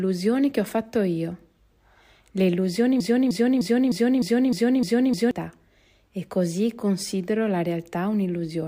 illusioni che ho fatto io. Le illusioni realtà e così considero la realtà un'illusione.